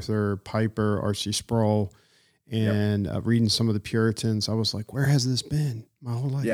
Piper, R.C. Sproul, and yep. uh, reading some of the Puritans. I was like, where has this been my whole life? Yeah,